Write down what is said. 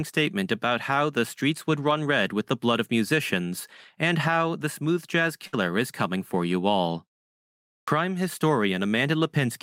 statement about how the streets would run red with the blood of musicians, and how the smooth jazz killer is coming for you all. Crime historian Amanda Lipinski